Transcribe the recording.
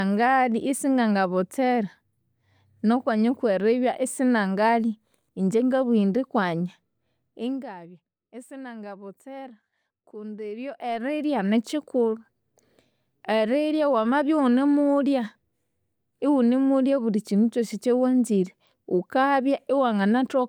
isingangabotsera, nokwanya kweribya isingangalya, inje ngabugha indi kwanya ingabya isinangabotsera kundi iryo erirya nikyikulhu. Eririrya wamabya ighunimulya, ighunimulya obulikyindu kyosi ekyawanzire, ghukabya iwanganathoka